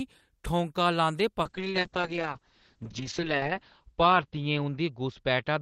ठौंका लांदे पकड़ी लैता गेआ जिसलै भारतियें उं'दी घुसपैठा